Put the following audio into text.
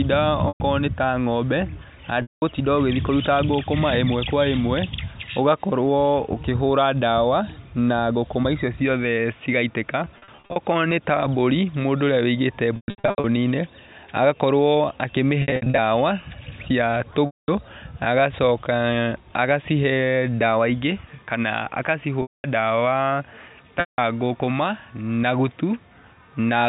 akorwo nĩta ng'ombe, handũ hagũtinda ũgĩthiĩ kũruta ngũkũma ĩmwe kwa ĩmwe, ũgakorwo ũkĩhũra ndawa na ngũkũma icio ciothe cigaitĩka. Akorwo nĩ ta mbũri, mũndũ ũrĩa ũigĩte mbũri taũni-inĩ, agakorwo agĩcihe ndawa cia tũgunyũ, agacoka agacihe ndawa ingĩ, kana agacihũra ndawa ta ya ngũkũma, na gutu na